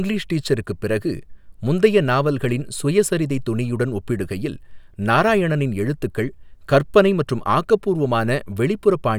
English டீச்சருக்குப் பிறகு முந்தைய நாவல்களின் சுயசரிதை தொனியுடன் ஒப்பிடுகையில் நாராயணின் எழுத்துக்கள் கற்பனை மற்றும் ஆக்கபூர்வமான வெளிப்புற